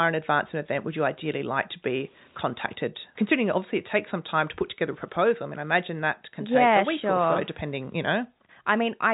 in advance of an event would you ideally like to be contacted? Considering obviously it takes some time to put together a proposal. I mean, I imagine that can take yeah, a week sure. or so, depending, you know. I mean,